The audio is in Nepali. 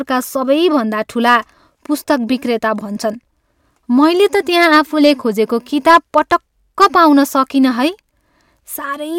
सबैभन्दा ठुला पुस्तक विक्रेता भन्छन्, मैले त त्यहाँ आफुले खोजेको किताब पटक्क पाउन सकिनँ है। साह्रै